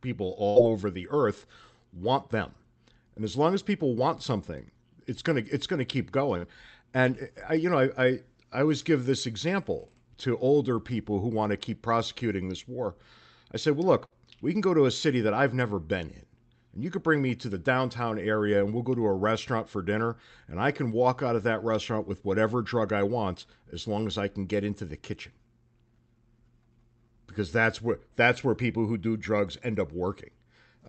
people all over the earth, want them? And as long as people want something, it's going to it's going to keep going. And I, you know, I, I I always give this example to older people who want to keep prosecuting this war. I say, well, look, we can go to a city that I've never been in and you could bring me to the downtown area and we'll go to a restaurant for dinner and I can walk out of that restaurant with whatever drug I want as long as I can get into the kitchen. Because that's where that's where people who do drugs end up working.